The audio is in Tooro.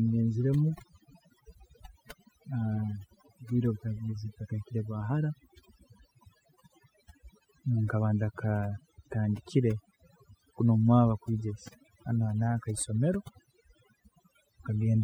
ngenziremu obwiire butakahikire bwahara, nkaba ntakatandikire gunu omwaaka kwiija hanu ha nanka haisomero, nkagenda